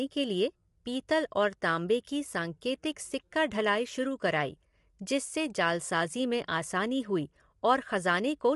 के लिए पीतल और ताँबे की सांकेतिक सिक्का ढलाई शुरू कराई, जिससे जालसाजी में आसानी हुई और खज़ाने को